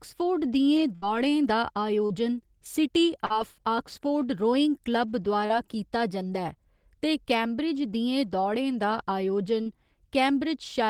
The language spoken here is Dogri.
आक्सफोर्ड दियें दौड़ें दा आयोजन city of Oxford rowing club द्वारा कीता जंदा ऐ ते कैम्ब्रिज दियें दौड़ें दा अयोजन कैम्ब्रिजशायर